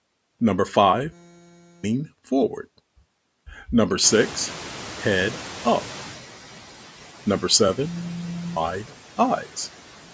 Number five, leaning forward. Number six, head up. Number seven, wide eyes.